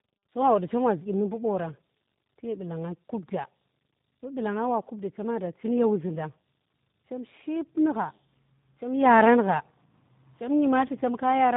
chem wa woda chem wazu dyim nu mbu boora tu yi bilanga kub da mbu bilanga wa kub da chema da chin ye wuzindang chem ship nugha chem yaaran gha chem nyimatli chem ka yaara